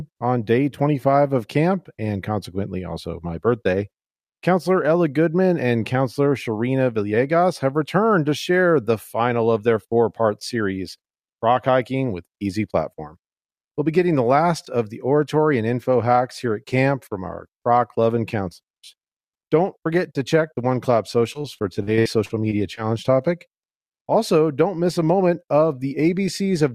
on day 25 of camp, and consequently also my birthday, Counselor Ella Goodman and Counselor Zcherina Villegas have returned to share the final of their four part series, Croc Hiking with E-Z Platform. We'll be getting the last of the oratory and info hacks here at camp from our rock and counselor. Don't forget to check the One Clap socials for today's social media challenge topic. Also, don't miss a moment of the ABCs of